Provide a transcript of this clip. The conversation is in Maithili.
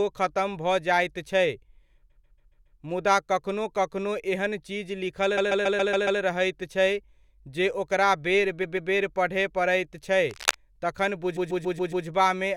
खतम भऽ जाइत छै, मुदा कखनो कखनो एहन चीज लिखल रहैत छै, जे ओकरा बेर बेर पढ़य पड़ैत छै, तखन बुझबामे